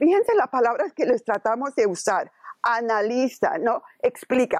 Fíjense las palabras que les tratamos de usar. Analiza, ¿no? Explica,